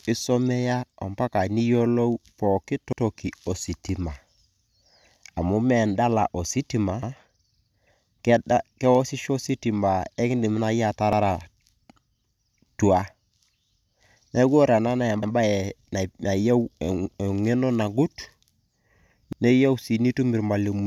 isomeya ompaka niyiolou pokitoki ositima amu mendala ositima kewoshisho ositima ekindim naaji atara tua neeku ore ena naa embaye nayieu eng'eno nagut neyieu sii nitum irmalimuni